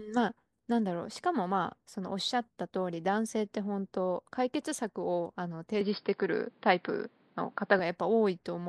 ん、まあ、なんだろう。しかもまあ、そのおっしゃった通り、男性って本当、解決策をあの提示してくるタイプの方がやっぱ多いと思